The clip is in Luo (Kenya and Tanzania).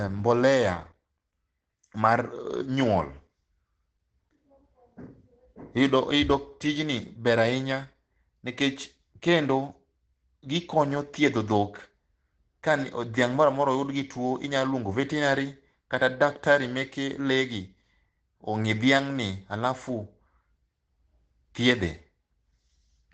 mbolea mar nyuol. Tijni ber ahinya nikech kendo gikonyo thiedho dhok, ka dhiang' mora mora oyud gi tuwo inyaluongo veterinary kata daktari meke lee gi ong'i dhiang'ni alafu thiedhe.